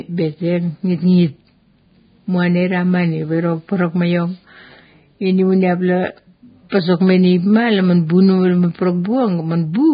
betmeng gitgit, muana ira mani paparak maiong inamaniap la pasokmeng neipma. La bunama gaman bu,